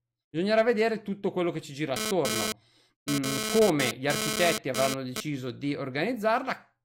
Bisognerà vedere tutto quello che ci gira attorno, mm, come gli architetti avranno deciso di organizzarla,